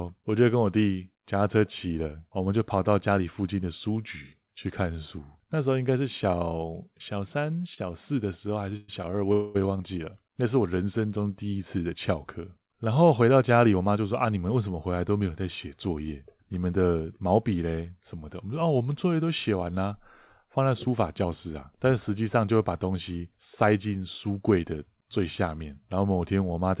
我就跟我弟加车骑了，我们就跑到家里附近的书局去看书。那时候应该是小小三、小四的时候，还是小二，我也忘记了。那是我人生中第一次的翘课，然后回到家里，我妈就说：“啊，你们为什么回来都没有在写作业？你们的毛笔嘞什么的？”我们说：“啊，我们作业都写完啦。放在书法教室啊。”但实际上就会把东西塞进书柜的最下面。然后某天，我妈